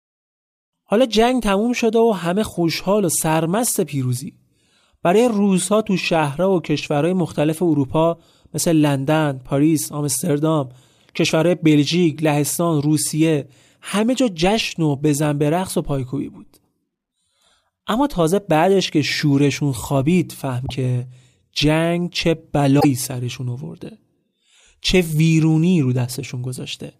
حالا جنگ تموم شده و همه خوشحال و سرمست پیروزی. برای روزها تو شهرها و کشورهای مختلف اروپا مثل لندن، پاریس، آمستردام، کشورهای بلژیک، لهستان، روسیه همه جا جشن و بزن به رقص و پایکوبی بود. اما تازه بعدش که شورشون خوابید فهمیدن که جنگ چه بلایی سرشون آورده چه ویرونی رو دستشون گذاشته